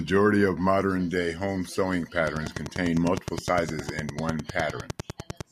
majority of modern-day home sewing patterns contain multiple sizes in one pattern.